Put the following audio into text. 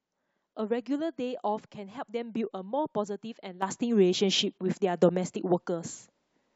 a regular day off can help them build a more positive and lasting relationship with their domestic workers